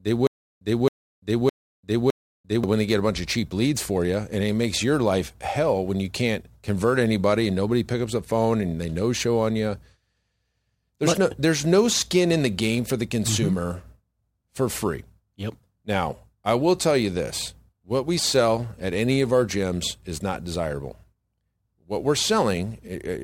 when they get a bunch of cheap leads for you, and it makes your life hell when you can't convert anybody and nobody picks up the phone and they no show on you. There's but, no there's no skin in the game for the mm-hmm. consumer. Mm-hmm for free. Yep. Now, I will tell you this what we sell at any of our gyms is not desirable. What we're selling